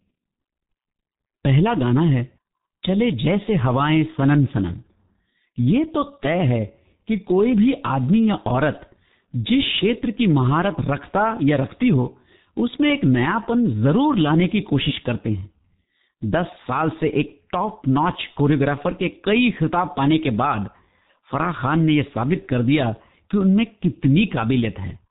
पहला गाना है चले जैसे हवाएं सनन सनन ये तो तय है कि कोई भी आदमी या औरत जिस क्षेत्र की महारत रखता या रखती हो उसमें एक नयापन ज़रूर लाने की कोशिश करते हैं दस साल से एक टॉप नॉच कोरियोग्राफर के कई खिताब पाने के बाद फराह खान ने यह साबित कर दिया कि उनमें कितनी काबिलियत है